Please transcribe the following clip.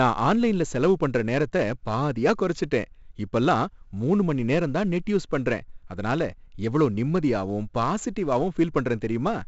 நான் ஆன்லைன்ல செலவு பண்ற நேரத்த பாதியா குறச்சுட்டேன், இப்பலாம் மூணு மணிநேரம் தான் நெட் யூஸ் பண்றேன் அதனால எவ்ளோ நிம்மதியாவும் பாஸிடிவாவும் ஃபீல் பண்றேன் தெரியுமா?.